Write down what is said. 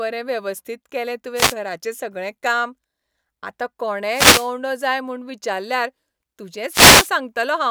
बरें वेवस्थीत केलें तुवें घराचें सगळें काम. आतां कोणेय गवंडो जाय म्हूण विचाल्ल्यार तुजेंच नांव सांगतलों हांव.